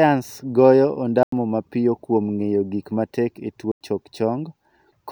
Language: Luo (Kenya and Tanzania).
sayans goyo ondamo mapiyo kuom ng'eyo gik matek e tuo choke chong